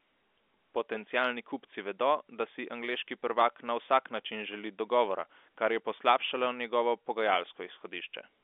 Potencialni kupci vedo, da si angleški prvak na vsak način želi dogovora, kar je poslabšalo njegovo pogajalsko izhodišče.